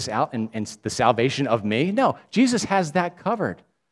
out and, and the salvation of me. No, Jesus has that covered.